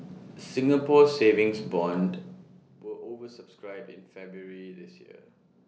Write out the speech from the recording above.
Singapore savings bonds were over subscribed in February this year